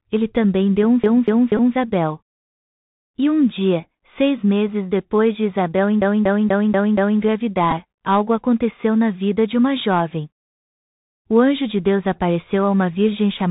ele também deu um Isabel. E um dia, seis meses depois de Isabel engravidar, algo aconteceu na vida de uma jovem. O anjo de Deus apareceu a uma virgem